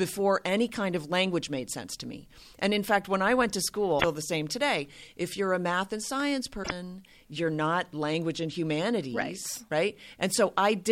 before any kind of language made sense to me. And in fact, when I went to school, still the same today, if you're a math and science person, you're not language and humanities, right? right? And so I